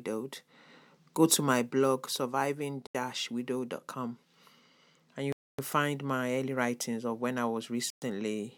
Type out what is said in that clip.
widowed, go to my blog surviving widow.com and you find my early writings of when I was recently